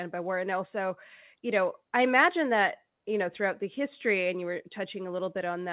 by war. And also, you know, I imagine that, you know, throughout the history, and you were touching a little bit on